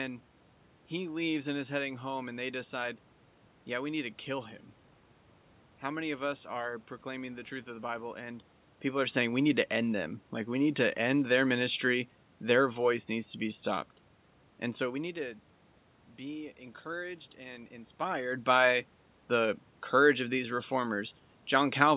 then he leaves and is heading home, and they decide, yeah, we need to kill him. How many of us are proclaiming the truth of the Bible and people are saying we need to end them? Like, we need to end their ministry, their voice needs to be stopped. And so we need to be encouraged and inspired by the courage of these reformers. John Calvin